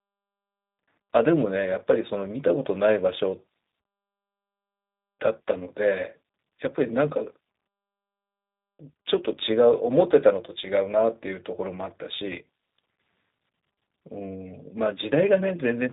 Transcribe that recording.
あ、でもね、やっぱりその見たことない場所だったので、やっぱりなんかちょっと違う、思ってたのと違うなっていうところもあったし、うん、まあ時代がね、全然